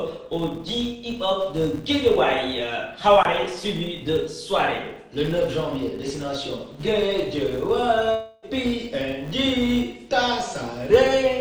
euh, au g Hip Hop de Guédiawaye, Hawaï, suivi de soirée. Le 9 janvier, destination Guédiawaye, PNG, Tassare.